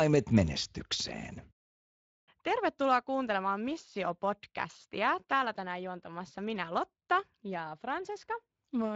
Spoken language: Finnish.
menestykseen. Tervetuloa kuuntelemaan Missio-podcastia. Täällä tänään juontamassa minä Lotta ja Franceska. Moi.